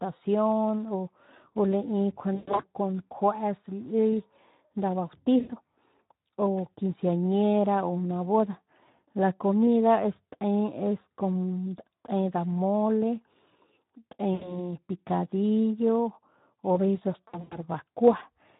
presentacion o lai kjuande nda kjueets nda liy nda bautizo o quinceañera o una boda la comida es como te nda mole te nda picadillo o aveces asta barbacoa